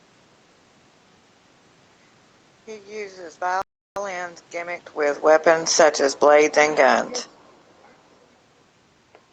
He uses violins gimmicked with weapons such as blades and guns.